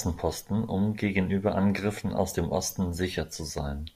Außenposten, um gegenüber Angriffen aus dem Osten sicher zu sein.